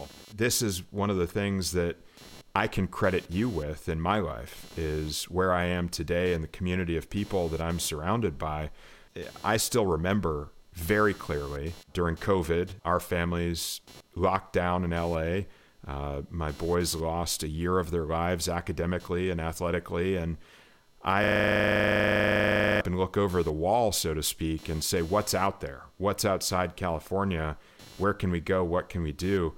This is one of the things that I can credit you with in my life is where I am today and the community of people that I'm surrounded by. I still remember very clearly during COVID, our families locked down in LA uh, my boys lost a year of their lives academically and athletically, and I up and look over the wall, so to speak, and say, What's out there? What's outside California? Where can we go? What can we do?